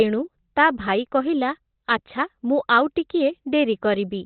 ତେଣୁ ତା’ ଭାଇ କହିଲା, ଆଚ୍ଛା ମୁଁ ଆଉ ଟିକିଏ ଡେରି କରିବି ।